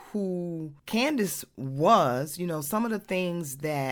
who Candace was, you know, some of the things that